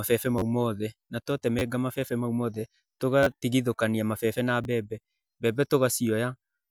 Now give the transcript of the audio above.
mabebe mau mothe, na twatemenga mabebe mau mothe, tũgatigithũkania mabebe na mbembe. Mbembe tũgacioya,